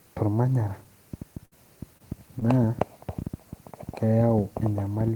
to ilmanyara naa keyau enyamali